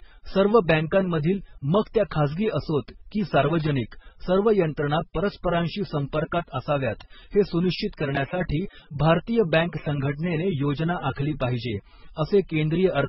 सर्व बँकांमधील मग त्या खाजगी असोत की सार्वजनिक सर्व यंत्रणा परस्परांशी संपर्कात असाव्यात हे सुनिश्चित करण्यासाठी भारतीय बॅँक संघटनेने योजना आखली पाहिजे, असे केंद्रीय